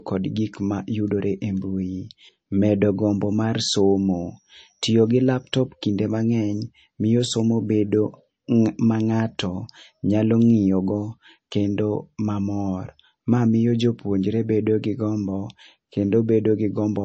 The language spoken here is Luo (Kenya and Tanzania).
kod gik ma yudore e mbui. Medo gombo mar somo, tiyo gi laptop kinde mangeny miyo somo bedo ma ng'ato nyalo ng'yo go kendo ma mor. Ma miyo jopuonjre bedo gi gombo, kendo bedo gi gombo